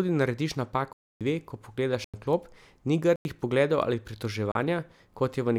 narediš napako dve, ko pogledaš na klop, ni grdih pogledov ali pritoževanja, kot je v